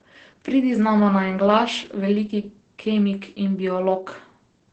Pridi z nama na en glaž, veliki kemik in biolog.